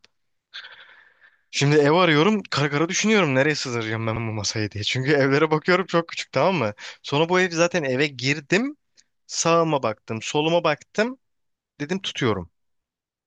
Şimdi ev arıyorum kara kara düşünüyorum nereye sığdıracağım ben bu masayı diye. Çünkü evlere bakıyorum çok küçük tamam mı? Sonra bu ev zaten eve girdim. Sağıma baktım, soluma baktım. Dedim tutuyorum.